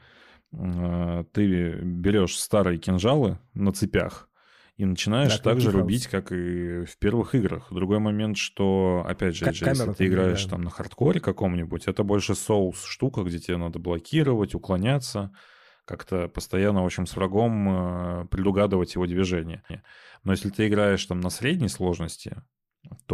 а, ты берешь старые кинжалы на цепях и начинаешь да, так же рубить, как и в первых играх. Другой момент, что, опять же, Камера если ты играешь да. там на хардкоре каком-нибудь, это больше соус штука, где тебе надо блокировать, уклоняться, как-то постоянно, в общем, с врагом а, предугадывать его движение. Но если ты играешь там на средней сложности,